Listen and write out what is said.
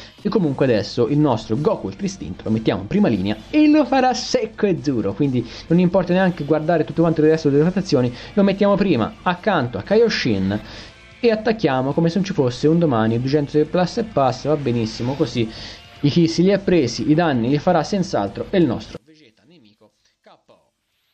E comunque adesso il nostro Goku il Tristinto lo mettiamo in prima linea e lo farà secco e duro. Quindi non importa neanche guardare tutto quanto il resto delle rotazioni. Lo mettiamo prima accanto a Kaioshin e attacchiamo come se non ci fosse un domani. 200 del plus e passa, va benissimo così. I kissi li ha presi, i danni li farà senz'altro e il nostro Vegeta nemico KO.